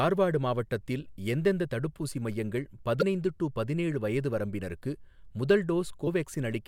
தார்வாடு மாவட்டத்தில் எந்தெந்த தடுப்பூசி மையங்கள் பதினைந்து டு பதினேழு வயது வரம்பினருக்கு முதல் டோஸ் கோவேக்சின்